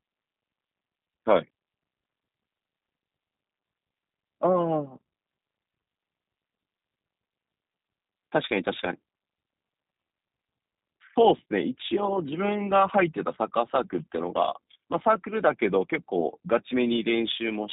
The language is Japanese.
はい。ああ、確かに確かに。そうですね。一応自分が入ってたサッカーサークルってのが、まあサークルだけど結構ガチめに練習も